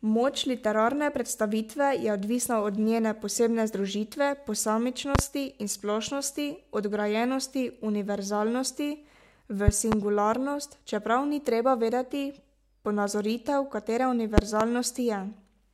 Moč literarne predstavitve je odvisna od njene posebne združitve posamičnosti in splošnosti, od vgrajenosti univerzalnosti v singularnost, čeprav ni treba vedeti, ponazoritev katere univerzalnosti je.